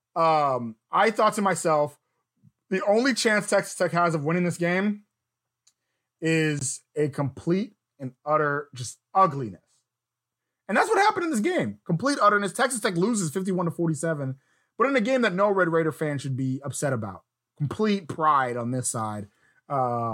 Um, I thought to myself, the only chance Texas Tech has of winning this game is a complete and utter just ugliness. And that's what happened in this game. Complete utterness. Texas Tech loses 51 to 47, but in a game that no Red Raider fan should be upset about. Complete pride on this side. Um,